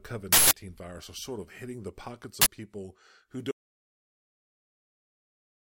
COVID-19 virus are sort of hitting the pockets of people who don't